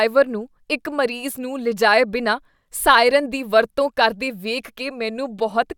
driver ਨੂੰ ਇੱਕ ਮਰੀਜ਼ ਨੂੰ ਲਿਜਾਏ ਬਿਨਾਂ ਸਾਇਰਨ ਦੀ ਵਰਤੋਂ ਕਰਦੇ ਵੇਖ ਕੇ ਮੈਨੂੰ ਬਹੁਤ